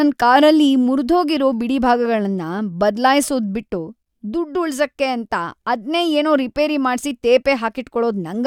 ನನ್ ಕಾರಲ್ಲಿ ಮುರ್ದ್ಹೋಗಿರೋ ಬಿಡಿಭಾಗಗಳ್ನ ಬದ್ಲಾಯ್ಸೋದ್‌ ಬಿಟ್ಟು ದುಡ್ಡ್‌ ಉಳ್ಸಕ್ಕೆ ಅಂತ ಅದ್ನೇ ಏನೋ ರಿಪೇರಿ ಮಾಡ್ಸಿ ತೇಪೆ ಹಾಕಿಟ್ಕೊಳದು